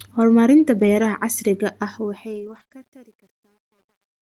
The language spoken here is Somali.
Horumarinta beeraha casriga ah waxay wax ka tari kartaa kobaca